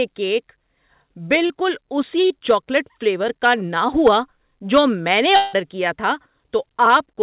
cake بالکل اسی chocolate flavour کا نہ ہوا جو میں نے آرڈر کیا تھا تو آپ